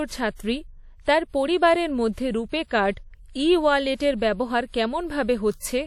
ছাত্রী, তার পরিবারের মধ্যে রূপে কার্ড, ই ওয়ালেটের ব্যবহার কেমন ভাবে হচ্ছে